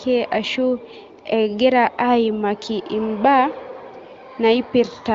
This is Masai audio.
ashu egira aimaki imbaa naipirta